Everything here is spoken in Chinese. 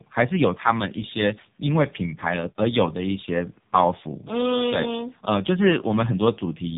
还是有他们一些因为品牌而而有的一些包袱，嗯，对，呃，就是我们很多主题